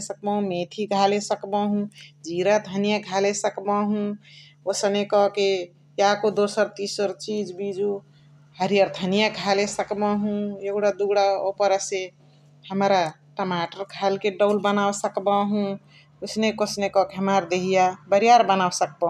सकबहु जिरा घाले सकबहु घनिया घाले सकबहु । ओसने क के याको दोसर तिसर चिज्बिजु हरियार घनिया घाले सकबहु यगुणा दुगुणा ओपरा से हमरा तमातर घालके दौल बनावे घाले सकबहु ओसने ओसस्ने क के हमार देहिया बारीयार बनावे सकबहु